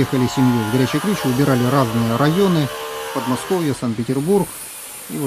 переехали семью в «Горячий ключ», убирали разные районы – Подмосковье, Санкт-Петербург, и вот